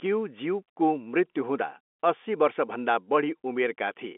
किउजिउकको मृत्यु हुँदा अस्सी वर्षभन्दा बढी उमेरका थिए।